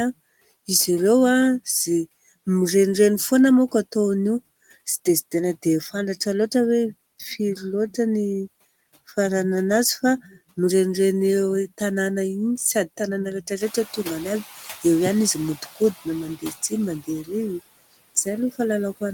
an! Izy ireo an, ze mirenireny fona mako ataon'io. Tsy dia dena dia fantatra loatra hoe firy lôtra ny farana anazy fa mirenireny eo an-tanana igny. Sady tanana rehetraretra, tongany aby, eo ihany izy mihodikodigna mandeha atsy mandeha ary. Zay aloha ny fahalalako